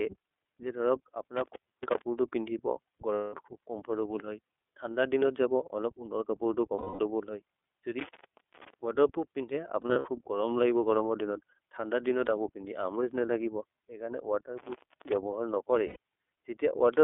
जे धरक् अप्न कपुर् तो पिन्थि प गरमोद् खुब् चोम्फोर्तब्ले है। थन्दर् दिनर् जब अलप् उन्हर् कपुर् तो चोम्फोर्तब्ले है। छ्हेति वतेर् प्रूफ् पिन्थे अप्न खुब् गरम् लगिब गरमोद् दिनर् थन्दर् दिनर् दबो पिन्थि। अमोज् न लगिब एगने वतेर् बेबहर् न करे छेतिय। वतेर्